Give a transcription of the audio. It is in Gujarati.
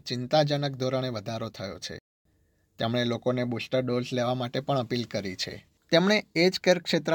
ચિંતાજનક ધોરણે વધારો થયો છે તેમણે લોકોને બુસ્ટર ડોઝ લેવા માટે પણ અપીલ કરી છે તેમણે એજ કેર ક્ષેત્રમાં